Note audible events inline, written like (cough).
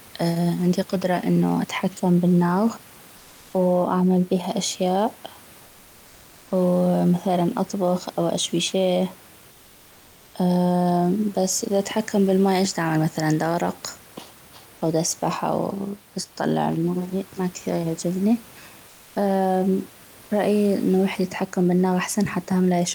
عندي قدرة انو اتحكم بالناغ واعمل بيها اشياء ومثلا اطبخ او اشوي شي (hesitation) بس اذا اتحكم بالماي اش دعمل مثلا دغرق او داسبح او داطلع الماي ما كثيغ يعجبني (hesitation) برايي انو الويحد يتحكم بالناغ احسن حتى هم لا